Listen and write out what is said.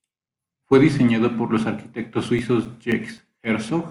Fue diseñado por los arquitectos suizos Jacques Herzog